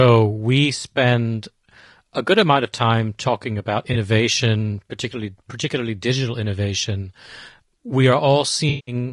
Joe. We spend a good amount of time talking about innovation, particularly particularly digital innovation. We are all seeing